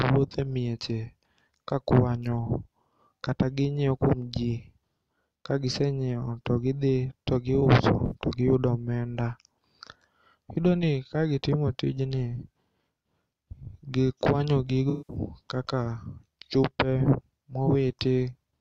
wuothe mieche ka kwanyo kata ginyieo kuom jii kagisenyieo togidhi togiuso togiyudo omenda. Iyudoni ka gitimo tijni ,gikwanyo gigo kaka chupe mowiti